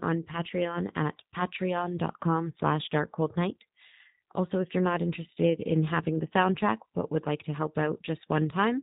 on Patreon at patreon.com slash darkcoldnight. Also, if you're not interested in having the soundtrack but would like to help out just one time,